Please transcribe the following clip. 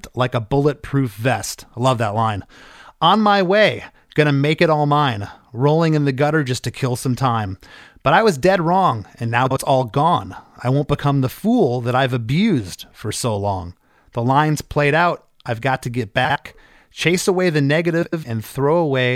like a bulletproof vest. I love that line. On my way, gonna make it all mine. Rolling in the gutter just to kill some time. But I was dead wrong, and now it's all gone. I won't become the fool that I've abused for so long. The line's played out. I've got to get back chase away the negative, and throw away